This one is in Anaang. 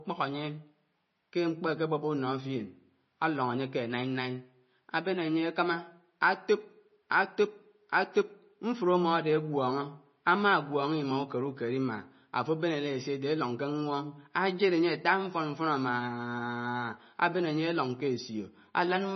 kpók ányé ké mkpó éké bóbó ùnó fíén álóñ ányé ké ánáí-náí ábén ányé ákámá átób átób átób mfùró ámó ádé ágwóñó, ámá gwóñó ímá ùkéd ùkéd ímá, áfó ábén élésí ádé ákóñ ke ñwóñ, áléd áttá mfón mfón ámááááá, ábéñ ányé áloñ k’ésió álád